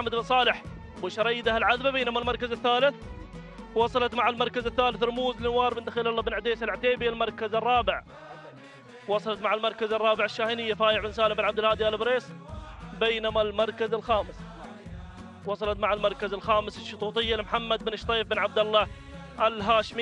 حمد بن صالح وشريده العذبه بينما المركز الثالث وصلت مع المركز الثالث رموز لنوار بن دخيل الله بن عديس العتيبي المركز الرابع وصلت مع المركز الرابع الشاهينية فايع بن سالم بن عبد الهادي البريس بينما المركز الخامس وصلت مع المركز الخامس الشطوطية لمحمد بن شطيف بن عبد الله الهاشمي